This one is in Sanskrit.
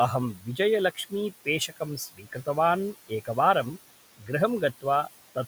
अहं विजयलक्ष्मीपेषकं स्वीकृतवान् एकवारं गृहं गत्वा